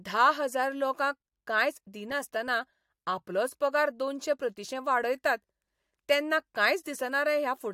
धा हजार लोकांक कांयच दिनासतना आपलोच पगार दोनशे प्रतिशें वाडयतात तेन्ना कांयच दिसना रे ह्या